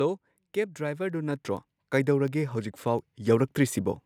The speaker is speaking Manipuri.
ꯀꯦꯕ ꯗ꯭ꯔꯥꯏꯚꯔꯗꯣ ꯅꯠꯇ꯭ꯔꯣ ꯀꯩꯗꯧꯔꯒꯦ ꯍꯧꯖꯤꯛꯐꯥꯎ ꯌꯧꯔꯛꯇ꯭ꯔꯤꯁꯤꯕꯣ